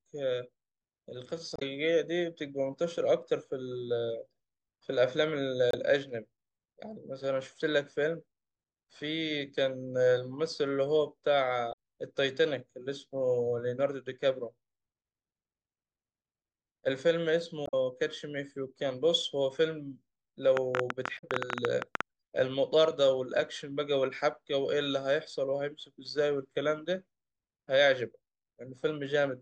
آه، القصص الحقيقية دي بتبقى منتشرة اكتر في ال... في الافلام ال- الاجنبي يعني مثلا شفت لك فيلم في كان الممثل اللي هو بتاع التايتانيك اللي اسمه ليوناردو دي كابرو الفيلم اسمه كاتش مي إف يو كان بص هو فيلم لو بتحب ال- المطاردة والأكشن بقى والحبكة وإيه اللي هيحصل وهيمسك إزاي والكلام ده هيعجبك الفيلم جامد